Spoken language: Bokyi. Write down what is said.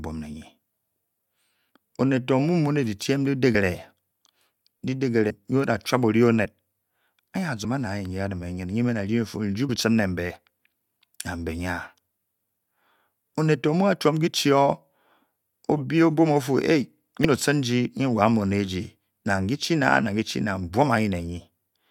me nyn. oned to mu. wuné ori-caned. anyi-diʒong oned wdi-da nya. ndi-da ujii buchiri ne nyi. nawg bé nga oned mu g'chuom ki-vkii-o o' bii-o ovoum ofu. nyn o-tchingi wei wan-bonegi nang kii chii na nbuoug ne-nyii.